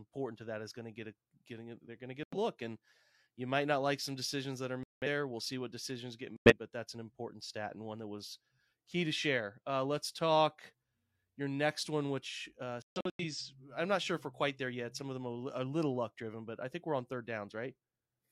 important to that is going to get a getting a, they're going to get look and you might not like some decisions that are there. We'll see what decisions get made, but that's an important stat and one that was key to share. Uh, let's talk your next one, which uh, these I'm not sure if we're quite there yet. Some of them are a little luck driven, but I think we're on third downs, right?